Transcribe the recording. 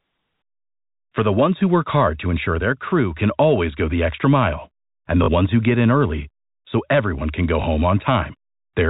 For the ones who work hard to ensure their crew can always go the extra mile, and the ones who get in early so everyone can go home on time, there's